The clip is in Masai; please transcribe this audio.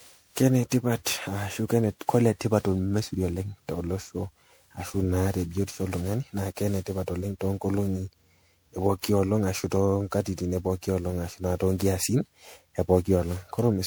Kenetipat ashu oletipat olmesuri oleng tolosho ashu naa te biotisho oltung'ani, kenetipat oleng to nkolong'i epoki olong ashu to nkatitin epooki olong ashu too nkiasin epooki olong. Ore olmesuri